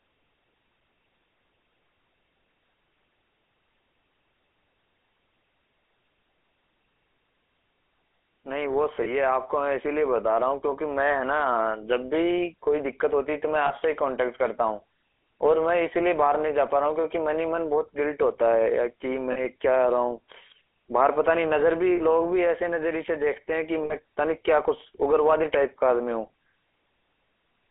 नहीं वो सही है आपको मैं इसीलिए बता रहा हूँ क्योंकि मैं है ना जब भी कोई दिक्कत होती है तो मैं आपसे ही कांटेक्ट करता हूँ और मैं इसीलिए बाहर नहीं जा पा रहा हूँ क्योंकि मन ही मन बहुत गिल्ट होता है या कि मैं क्या रहा हूँ बाहर पता नहीं नजर भी लोग भी ऐसे नजरिए से देखते हैं कि मैं पता नहीं क्या कुछ उग्रवादी टाइप का आदमी हूँ